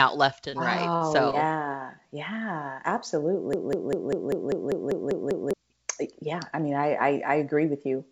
out left and right. Oh, so yeah, yeah, absolutely. yeah, I mean, I I, I agree with you.